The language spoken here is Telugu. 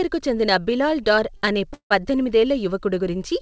కు చెందిన బిలాల్ డార్ అనే పధ్ధెనిమిదేళ్ల యువకుడు గురించి